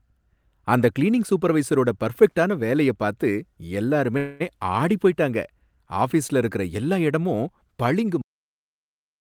அந்த கிளீனிங் சூப்பர்வைசரோட பர்ஃபெக்ட்டான வேலைய பாத்து எல்லாருமே ஆடிப் போயிட்டாங்க. ஆஃபீஸ்ல இருக்குற எல்லா இடமும் பளிங்கு